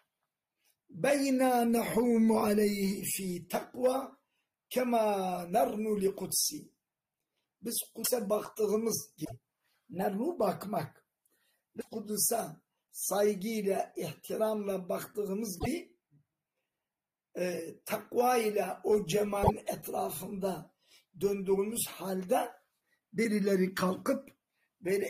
بينا نحوم عليه fi takva kema nernu li kudsi. Biz Kudüs'e baktığımız gibi, nernu bakmak, Kudüs'e saygıyla, ihtiramla baktığımız gibi, e, takva ile o cemalin etrafında döndüğümüz halde birileri kalkıp böyle